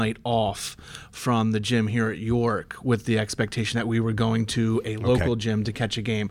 night off from the gym here at York with the expectation that we were going to a local okay. gym to catch a game.